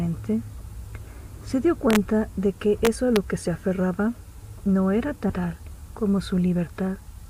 se dio cuenta de que eso a lo que se aferraba no era tan mental, como su libertad,